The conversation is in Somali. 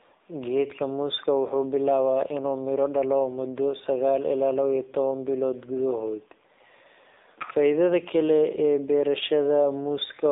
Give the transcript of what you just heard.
geedka muuska wuxuu bilaabaa inuu midho dhalo muddo sa ilaa lawa bilood gudahood. Faa’iidada kale ee beerashada muuska